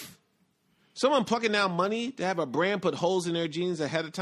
Someone plucking down money to have a brand put holes in their jeans ahead of